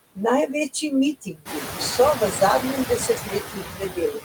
Največji mitingi so v zadnjem desetletju zbledeli.